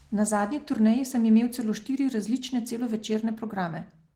Na zadnji turneji sem imel celo štiri različne celovečerne programe.